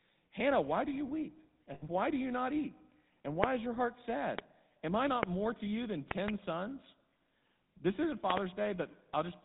Hannah, why do you weep? And why do you not eat? And why is your heart sad? Am I not more to you than 10 sons? This isn't Father's Day, but I'll just